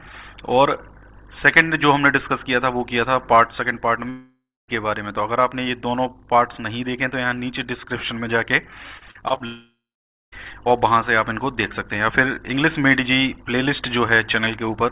और सेकंड जो हमने डिस्कस किया था वो किया था पार्ट सेकंड पार्ट के बारे में तो अगर आपने ये दोनों पार्ट्स नहीं देखे तो यहाँ नीचे डिस्क्रिप्शन में जाके आप और वहाँ से आप इनको देख सकते हैं या फिर इंग्लिश मेड जी प्लेलिस्ट जो है चैनल के ऊपर